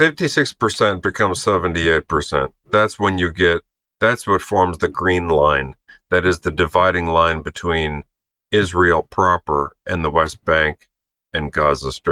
56% becomes 78%. That's when you get that's what forms the green line that is the dividing line between Israel proper and the West Bank and Gaza